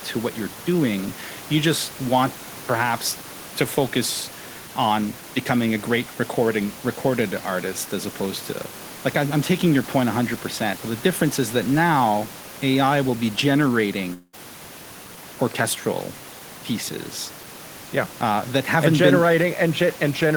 to what you're doing. You just want perhaps to focus on becoming a great recording, recorded artist as opposed to like I'm, I'm taking your point 100%. But the difference is that now AI will be generating orchestral pieces. Yeah, uh, that haven't and generating been, and ge- and